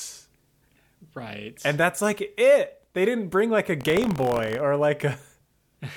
Right. And that's like it. They didn't bring like a Game Boy or like a